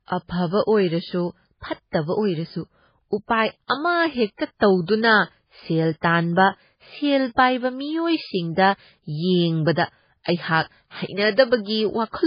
ꯑꯐꯕ ꯑꯣꯏꯔꯁꯨ ꯐꯠꯇꯕ ꯑꯣꯏꯔꯁꯨ ꯎꯄꯥꯏ ꯑꯃꯍꯦꯛꯇ ꯇꯧꯗꯨꯅ ꯁꯦꯜ ꯇꯥꯟꯕ ꯁꯦꯜ ꯄꯥꯏꯕ ꯃꯤꯑꯣꯏꯁꯤꯡꯗ ꯌꯦꯡꯕꯗ, ꯑꯩꯍꯥꯛ ꯍꯩꯅꯗꯕꯒꯤ ꯋꯥꯈꯜꯂꯣꯟ